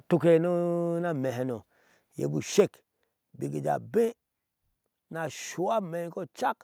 atukkini amehano ni ba ushek bik a ba abee ni ahɔa amɛi ino